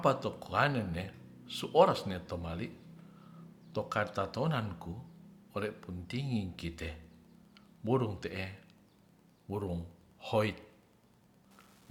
apato koa ne ne su oras ne tu balik tokata tonan ku ore tingin kite burung te'e burung hoit